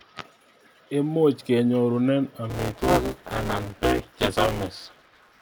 Imuch kenyorune amitwokik anan bek chesomis.